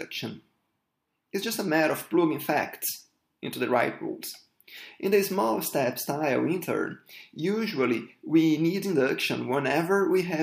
induction. It's just a matter of plugging facts into the right rules. In the small step style intern, usually we need induction whenever we have